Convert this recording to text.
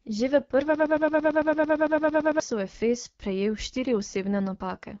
Že v prvem dresu Efes prejel štiri osebne napake.